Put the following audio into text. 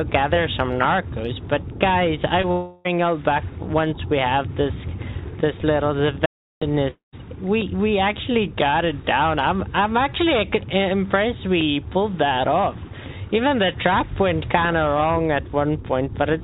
gather some narcos, but guys, I will bring all back once we have this, this little Xiphactinus. We, we actually got it down. I'm, I'm actually uh, impressed we pulled that off. Even the trap went kinda wrong at one point, but it